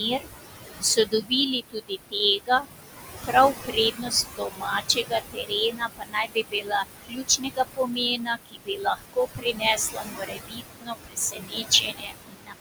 so dobili tudi tega, prav prednost domačega terena pa naj bi bila ključnega pomena, ki bi lahko prinesla morebitno presenečenje in